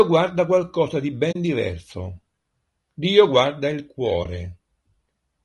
guarda qualcosa di ben diverso. Dio guarda il cuore.